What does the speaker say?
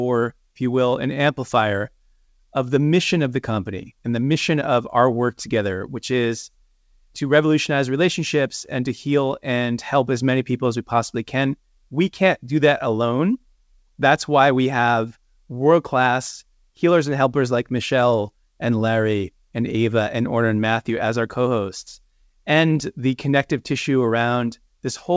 or if you will, an amplifier of the mission of the company and the mission of our work together, which is to revolutionize relationships and to heal and help as many people as we possibly can. We can't do that alone. That's why we have world class healers and helpers like Michele and Larry and Ava and Orna and Matthew as our co hosts. And the connective tissue around this whole